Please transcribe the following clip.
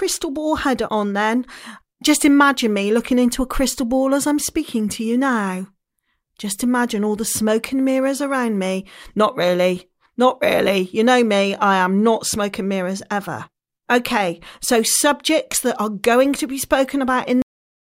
crystal ball header on, then, just imagine me looking into a crystal ball as I'm speaking to you now. Just imagine all the smoke and mirrors around me. Not really. Not really. You know me, I am not smoke and mirrors ever. Okay, so subjects that are going to be spoken about in